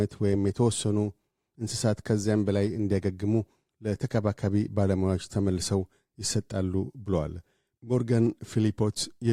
ዓመት ወይም የተወሰኑ እንስሳት ከዚያም በላይ እንዲያገግሙ ለተከባካቢ ባለሙያዎች ተመልሰው ይሰጣሉ ብለዋል። ሞርጋን ፊሊፖት